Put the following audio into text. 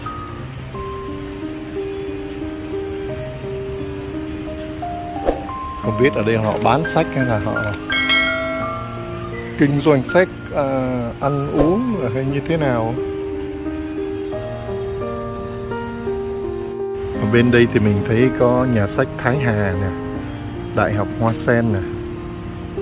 không biết ở đây họ bán sách hay là họ kinh doanh sách à, ăn uống hay như thế nào bên đây thì mình thấy có nhà sách Thái Hà nè Đại học Hoa Sen nè